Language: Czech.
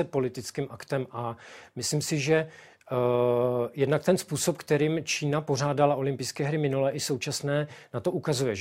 politickým aktem a myslím si, že Uh, jednak ten způsob, kterým Čína pořádala olympijské hry minulé i současné, na to ukazuje, že